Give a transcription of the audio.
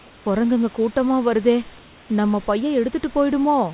குரங்குங்க கூட்டமா வருதே... நம்ம பையை எடுத்துட்டு போய்டுமோ...